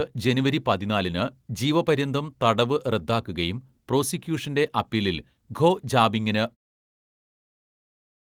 ജനുവരി പതിനാലിന്‌ ജീവപര്യന്തം തടവ് റദ്ദാക്കുകയും പ്രോസിക്യൂഷന്റെ അപ്പീലിൽ ഖോ ജാബിംഗിന് വീണ്ടും വധശിക്ഷ പുനസ്ഥാപിക്കുകയും